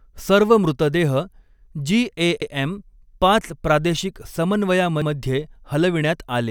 सर्व मृतदेह जी.ए.एम. पाच प्रादेशिक समन्वयामध्ये हलविण्यात